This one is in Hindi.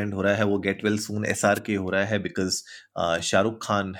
ट्रेंड हो रहा है वो get well soon S R K हो रहा है बिकॉज uh, शाहरुख खान